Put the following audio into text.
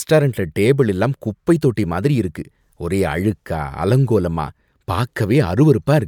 ரெஸ்டாரண்ட்ல டேபிள் எல்லாம் குப்பைத் தொட்டி மாதிரி இருக்கு, ஒரே அழுக்கா, அலங்கோலமா, பாக்கவே அருவருப்பா